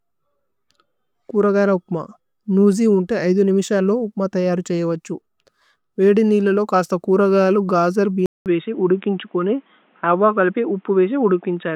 കുരഗയ ഉക്മ। നുജി ഉന്തേ അയ്ധു നിമേശയലു ഉക്മ തയര് ഛേസ്യോ അഛു। വേദി നിലേ ലു കസ്ഥ കുരഗയ ലു ഗജര് ബേഅന്സ് ബേസി ഉദുകിന് ഛുകുന്ദി। രവ കലിപി ഉപു ബേസി ഉദുകിന്